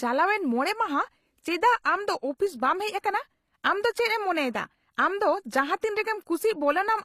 ᱪᱟᱞᱟᱣᱮᱱ ᱕ ᱢᱟᱦᱟ ᱪᱮᱫᱟᱜ ᱟᱢ ᱫᱚ ᱩᱯᱷᱤᱥ ᱵᱟᱢ ᱦᱮᱪ ᱟᱠᱟᱱᱟ? ᱟᱢ ᱫᱚ ᱪᱮᱫ ᱮᱢ ᱢᱚᱱᱮᱭᱮᱫᱟ ᱟᱢ ᱫᱚ ᱡᱟᱦᱟᱸᱛᱤᱱ ᱨᱮᱜᱮᱢ ᱠᱩᱥᱤᱜ ᱵᱚᱞᱚᱱᱟᱢ